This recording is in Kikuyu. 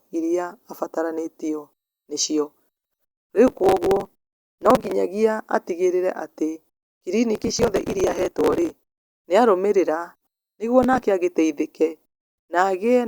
iria abataranĩtio nĩcio, rĩu kwoguo no nginyagĩa atigagĩrĩre atĩ kliniki ciothe iria ahetwo rĩ nĩ arũmĩrĩra nĩguo nake agĩteithĩke na agĩe